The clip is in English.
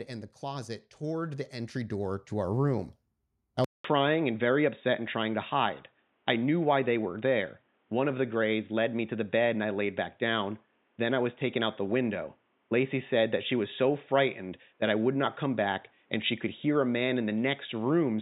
and the closet toward the entry door to our room. I was crying and very upset and trying to hide. I knew why they were there. One of the Greys led me to the bed and I laid back down. Then I was taken out the window. Lacey said that she was so frightened that I would not come back and she could hear a man in the next room